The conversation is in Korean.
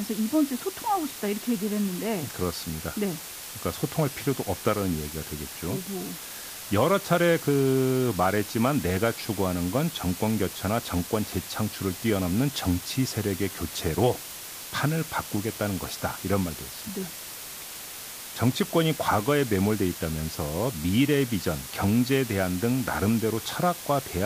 이번 주 소통하고 싶다 이렇게 얘기를 했는데 그렇습니다. 네. 그러니까 소통할 필요도 없다라는 이야기가 되겠죠. 오호. 여러 차례 그 말했지만 내가 추구하는 건 정권 교체나 정권 재창출을 뛰어넘는 정치 세력의 교체로 판을 바꾸겠다는 것이다. 이런 말도 했습니다. 네. 정치권이 과거에 매몰돼 있다면서 미래 비전, 경제 대안 등 나름대로 철학과 대안을